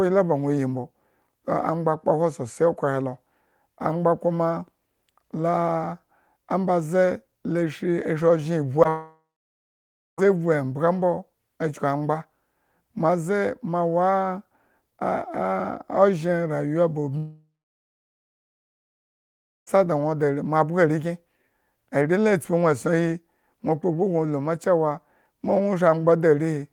la ba nwo yi mbo angba kpohwo sosai okhrohelo, angba kuma laa ambaze le shri oshri ozhen ivbu ze vu embba. mbo chku angba, mo aze ma waa ozhen rayuwa ba ubm sa da nwo esson yinwo kpogbu gno luma. cewa, ma nwo shri angba da arehi,